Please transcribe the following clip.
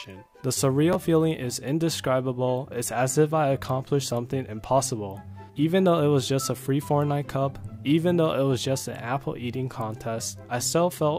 The surreal feeling is indescribable, it's as if I accomplished something impossible. Even though it was just a free Fortnite cup, even though it was just an apple eating contest, I still felt